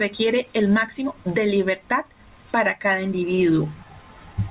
requiere el máximo de libertad para cada individuo.